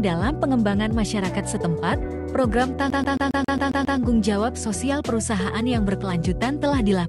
dalam pengembangan masyarakat setempat, program tanggung jawab sosial perusahaan yang berkelanjutan telah